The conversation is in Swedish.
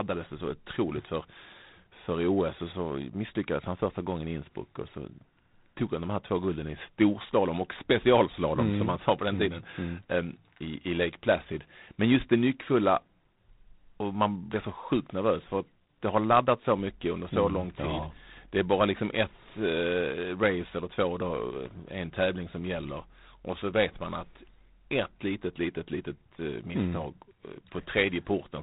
laddades det så otroligt för, för OS och så misslyckades han första gången i Innsbruck och så tog han de här två gulden i storslalom och specialslalom mm. som man sa på den mm. tiden mm. Ehm, i, i Lake Placid. Men just det nyckfulla och man blir så sjukt nervös för att det har laddat så mycket under så mm, lång tid. Ja. Det är bara liksom ett eh, race eller två, då, en tävling som gäller. Och så vet man att ett litet, litet, litet eh, misstag mm. Eh, på tredje porten